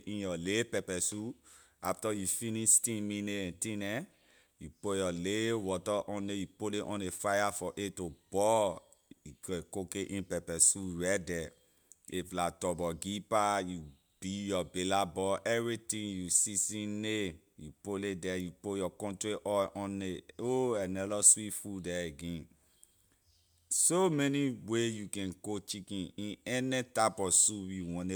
in your lay pepper soup after you finish steaming nay and thing neh you put your lay water on nay you put ley on ley fire for a to boil you can cook it in pepper soup right there if la torborgee pah you beat your bitter ball everything you season nay you put ley the you put your country oil on it whole another sweet food there again so many way you can cook chicken in any type of soup you want nay